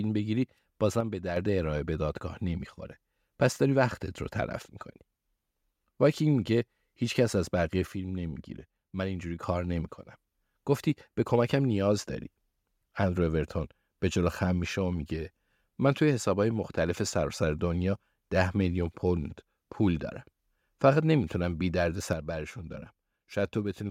بگیری بازم به درد ارائه به دادگاه نمیخوره پس داری وقتت رو تلف میکنی واکینگ میگه هیچکس از بقیه فیلم نمیگیره من اینجوری کار نمیکنم گفتی به کمکم نیاز داری اندرو ورتون به جلو خم میشه و میگه من توی حسابهای مختلف سراسر دنیا ده میلیون پوند پول دارم فقط نمیتونم بی درد سر برشون دارم شاید تو بتونی